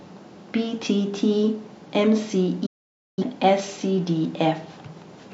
B T T M C and S C D F